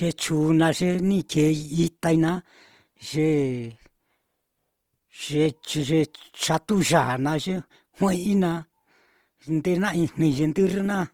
ye chuun naá ye ni keei itai naá, ye ye-ye chatuyāā naá ye jue'ei naá nde na jnɨi ye ndɨrrɨ naá.